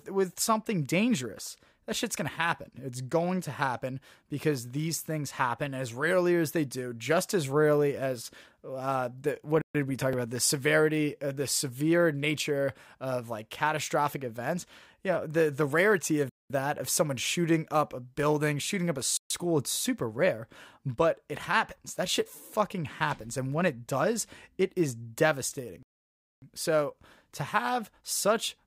with something dangerous that shit's going to happen. It's going to happen because these things happen as rarely as they do, just as rarely as uh, the, what did we talk about? The severity, uh, the severe nature of like catastrophic events. You know, the, the rarity of that, of someone shooting up a building, shooting up a school, it's super rare, but it happens. That shit fucking happens. And when it does, it is devastating. So to have such